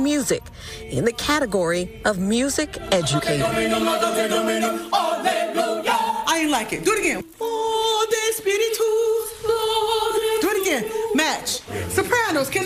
music in the category of music educator. I ain't like it. Do it again. Do it again match. Sopranos, can